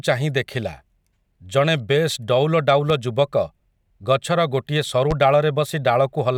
ଚାହିଁ ଦେଖିଲା, ଜଣେ ବେଶ୍ ଡଉଲଡାଉଲ ଯୁବକ, ଗଛର ଗୋଟିଏ ସରୁ ଡାଳରେ ବସି ଡାଳକୁ